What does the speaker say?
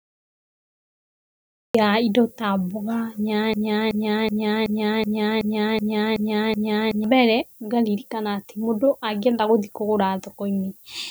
indo ta mboga, nyanya, mbere, ngaririkana atĩ mũndũ angĩenda gũthi kũgũra thoko-inĩ,